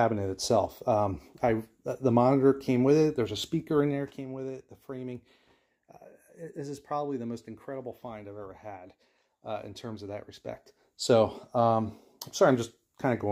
cabinet itself. Um, I the monitor came with it. There's a speaker in there came with it. The framing. Uh, this is probably the most incredible find I've ever had uh, in terms of that respect. So um, I'm sorry, I'm just kind of going